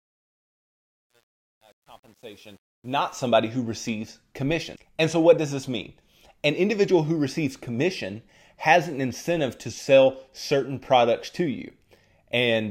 fee based in their uh, compensation, not somebody who receives commission. And so, what does this mean? An individual who receives commission has an incentive to sell certain products to you. And